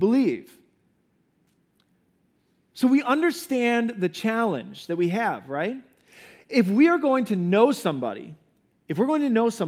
believe. So we understand the challenge that we have, right? If we are going to know somebody, if we're going to know